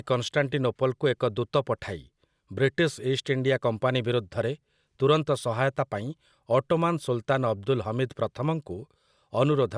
କନଷ୍ଟାଣ୍ଟିନୋପଲ୍‌କୁ ଏକ ଦୂତ ପଠାଇ ବ୍ରିଟିଶ୍ ଇଷ୍ଟ୍ ଇଣ୍ଡିଆ କମ୍ପାନୀ ବିରୁଦ୍ଧରେ ତୁରନ୍ତ ସହାୟତାପାଇଁ ଅଟୋମାନ୍ ସୁଲତାନ୍ ଅବଦୁଲ୍ ହମିଦ୍ ପ୍ରଥମଙ୍କୁ ଅନୁରୋଧ